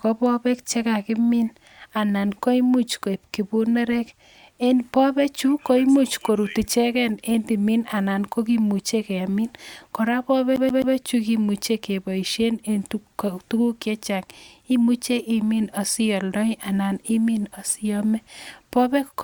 ko bobek che kakimin anan ko bunerek, en bobe chu koimuch koruutu icheken en timin anan ko kimuche keemin. kora mobechu kimuche keboishien en tuguuk chechang, imin asioldo anan imin asiome, mobek